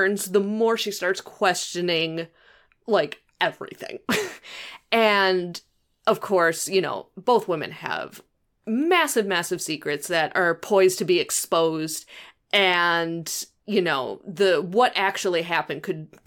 the more she starts questioning, like, everything. and of course, you know, both women have massive, massive secrets that are poised to be exposed. And, you know, the what actually happened could